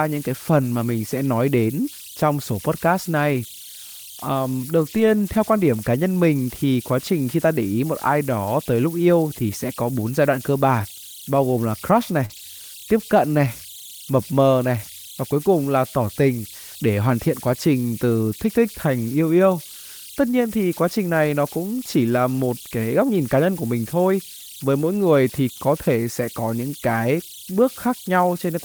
những cái phần mà mình sẽ nói đến trong số podcast này. Um, đầu tiên theo quan điểm cá nhân mình thì quá trình khi ta để ý một ai đó tới lúc yêu thì sẽ có bốn giai đoạn cơ bản bao gồm là crush này, tiếp cận này, mập mờ này và cuối cùng là tỏ tình để hoàn thiện quá trình từ thích thích thành yêu yêu. Tất nhiên thì quá trình này nó cũng chỉ là một cái góc nhìn cá nhân của mình thôi với mỗi người thì có thể sẽ có những cái bước khác nhau trên